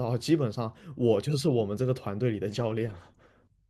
道。基本上我就是我们这个团队里的教练了。